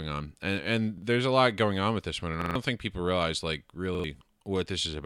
on, and and there's a lot going on with this one, and I don't think people realize like really what this is